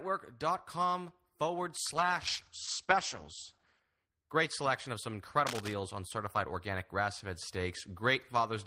Network.com forward slash specials. Great selection of some incredible deals on certified organic grass fed steaks, great Father's